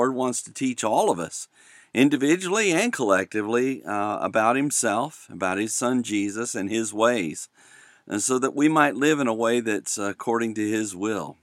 wants to teach all of us, individually and collectively, uh, about Himself, about His Son Jesus, and His ways. And so that we might live in a way that's according to His will.